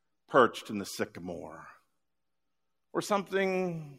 perched in the sycamore? Or something